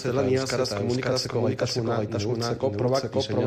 Gaztelaniaz eta euskaraz komunikatzeko gaitasuna neurtzeko